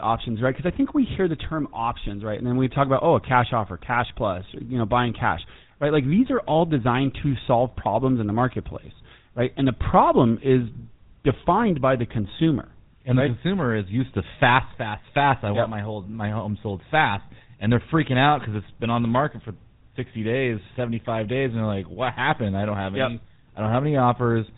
options, right? Because I think we hear the term options, right? And then we talk about, oh, a cash offer, cash plus, you know, buying cash, right? Like these are all designed to solve problems in the marketplace, right? And the problem is defined by the consumer. And right? the consumer is used to fast, fast, fast. I yep. want my whole my home sold fast, and they're freaking out because it's been on the market for sixty days, seventy five days, and they're like, "What happened? I don't have any. Yep. I don't have any offers.